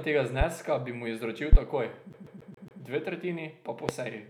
tega zneska bi mu izročil takoj, dve tretjini pa po seji.